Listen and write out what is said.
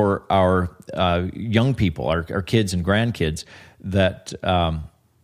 for our uh, young people, our, our, kids and grandkids that um,